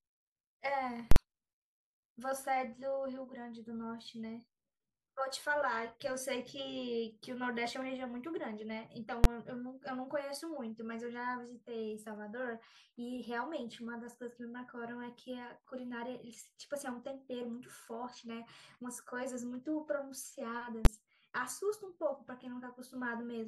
É. Você é do Rio Grande do Norte, né? Vou te falar que eu sei que, que o Nordeste é uma região muito grande, né? Então eu, eu, não, eu não conheço muito, mas eu já visitei Salvador e realmente uma das coisas que me marcaram é que a culinária, eles, tipo assim, é um tempero muito forte, né? Umas coisas muito pronunciadas. Assusta um pouco para quem não tá acostumado mesmo.